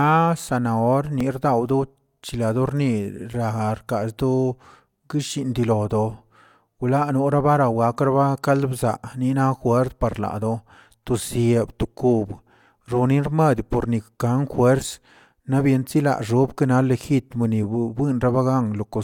Nina sanahor nirdawdo chladornir ragarkado kishindolodo, wlanorabara gakrba kalbza naꞌ juert parlado, tosieb to kob dori xmad pornikanjuers naꞌ byen chilatxob na lejitmni buunrabagan lo